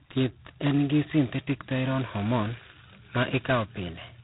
thieth en gi synthetic thyroid hormone, ma ikao pile